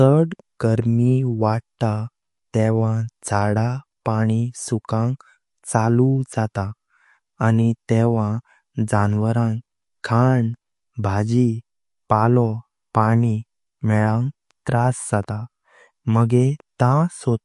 चड गरमी वाढता तेव्हा झाडा, पाणी सुकांक चालू जाता आणि तेव्हा जनावरांग खांद, भाजी-पाळो, पाणी मेलांक त्रास जाता। मगे ता